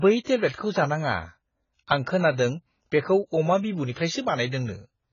बै टेब्लेटखौ जानाङा! आं खोनादों बेखौ अमा-बिबुनिफ्रायसो बानायदोंनो!